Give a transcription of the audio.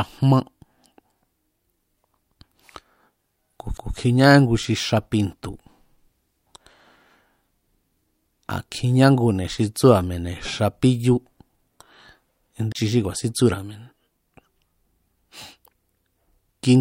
jmá ku̱ kjiña íngu xi xa pintu̱ ku̱ kjiña íngune̱ xi tsúra̱ mi̱e̱ne̱ xa píyú indi xí ku̱a̱sin tsúra̱ mi̱e̱. Ki